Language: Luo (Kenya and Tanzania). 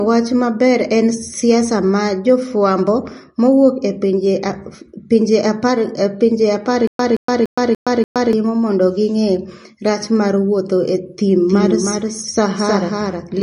wach maber en siasa ma jofwambo mawuok e pinje 15 timo mondo ging'e rach mar wuotho e thim mar Sahara,